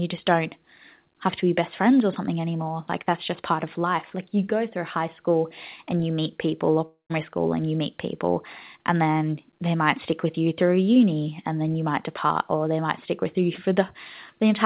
You just don't have to be best friends or something anymore. Like that's just part of life. Like you go through high school and you meet people, or primary school and you meet people, and then they might stick with you through uni, and then you might depart, or they might stick with you for the the